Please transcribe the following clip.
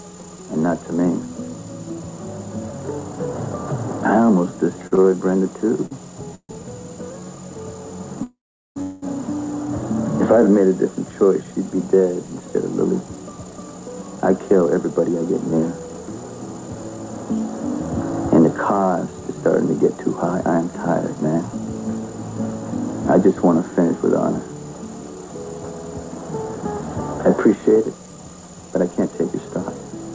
And not to me. I almost destroyed Brenda, too. If I'd made a different choice, she'd be dead instead of Lily. I kill everybody I get near. And the cost is starting to get too high. I am tired, man. I just want to finish with honor. I appreciate it but I can't take your stock.